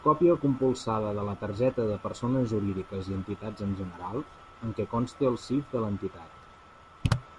Fotocòpia compulsada de la targeta de persones jurídiques i entitats en general en què conste el CIF de l'entitat.